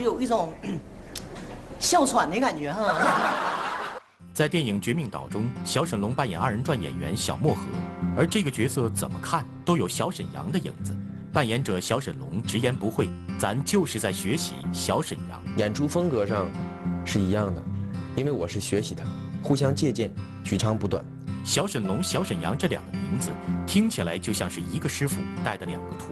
有一种 哮喘的感觉哈。在电影《绝命岛》中，小沈龙扮演二人转演员小莫河，而这个角色怎么看都有小沈阳的影子。扮演者小沈龙直言不讳：“咱就是在学习小沈阳，演出风格上是一样的，因为我是学习他，互相借鉴，取长补短。”小沈龙、小沈阳这两个名字听起来就像是一个师傅带的两个徒